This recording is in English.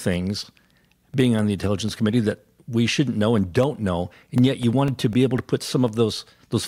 things, being on the Intelligence Committee, that we shouldn't know and don't know, and yet you wanted to be able to put some of those those